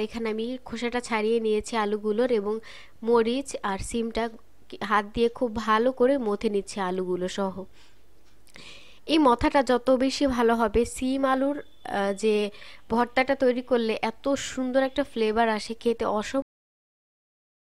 এখানে আমি খোসাটা ছাড়িয়ে নিয়েছি আলুগুলোর এবং মরিচ আর সিমটা হাত দিয়ে খুব ভালো করে মথে নিচ্ছে আলুগুলো সহ এই মথাটা যত বেশি ভালো হবে সিম আলুর যে ভর্তাটা তৈরি করলে এত সুন্দর একটা ফ্লেভার আসে খেতে অসম্ভব